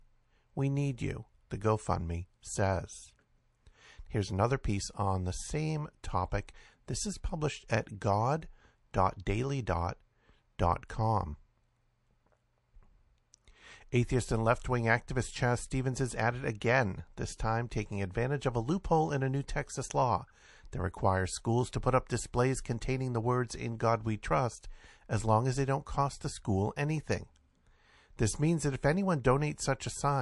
We need you, the GoFundMe says. Here's another piece on the same topic. This is published at god.daily.com. Atheist and left wing activist Chaz Stevens is at it again, this time taking advantage of a loophole in a new Texas law that requires schools to put up displays containing the words In God We Trust as long as they don't cost the school anything. This means that if anyone donates such a sign,